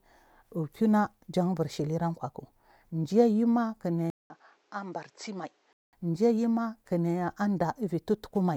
kuma ja ibur shili rakuw ku jayima kinaya barnmai ja yima kinayi ambarsimai jayima kimaya da iui tutkumai